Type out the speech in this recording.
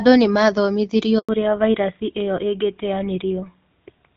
Andũ nĩmathomithirĩo ũria vairasi ĩyo ĩngĩteanĩrio